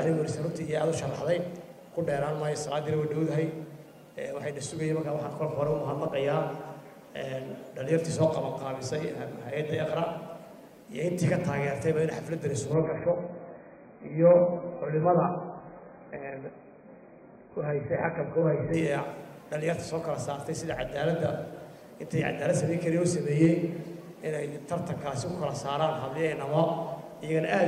madaxdii horreysay runtii iyo aada u sharaxday ku dheeraan maayo salaadiina waa dhowdahay Eh, waxayna sugayay markaa waxaan kor hore u mahadnaqayaa eh, dhalinyartii soo qabanqaabisay eh, hay-adda iqra iyo intii ka taageertayba in xafladdani suuro gasho iyo culimada u haysay xakamka u haysay ee dhalinyarta soo kala saartay sida cadaaladda intay cadaalad samayn karin u sameeyey inay tartankaasi u kala saaraan habliyeenama iyagana aad